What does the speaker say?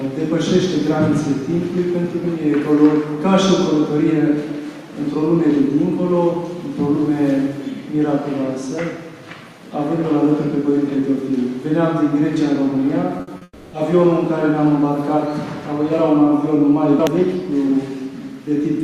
depășește granițele timpului pentru mine ca și o călătorie într-o lume de dincolo, într-o lume miraculoasă, având la alături pe Părintele Teofil. Veneam din Grecia în România, avionul în care ne-am îmbarcat era un avion mai vechi, de tip